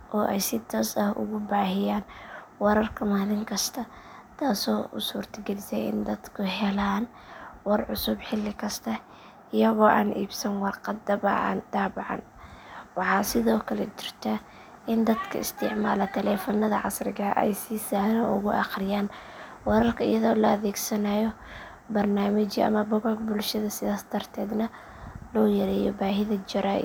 oo ay si toos ah ugu baahiyaan wararka maalin kasta taasoo u suurtagelisay in dadku helaan war cusub xilli kasta iyagoo aan iibsan warqad daabacan. Waxaa sidoo kale jirta in dadka isticmaala taleefannada casriga ah ay si sahlan ugu akhriyaan wararka iyadoo la adeegsanayo barnaamijyo ama bogag bulshada sidaas darteedna loo yareeyo baahida jaraa’idka